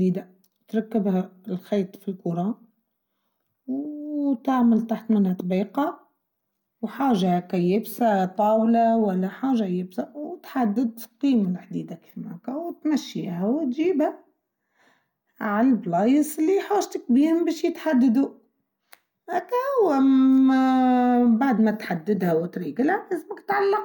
حديدة تركبها الخيط في الكرة وتعمل تحت منها طبيقة وحاجة كي يبسا طاولة ولا حاجة يبسا وتحدد قيمة الحديدة كما هاكا وتمشيها وتجيبها على البلايسلي اللي حاشتك بين باش يتحددوا هاكاو بعد ما تحددها و تريقلها لازمك تعلقها.